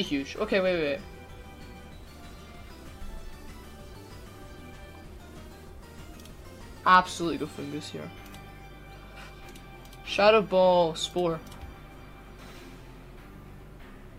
huge. Okay, wait, wait. Absolutely for this here. Shadow Ball, Spore.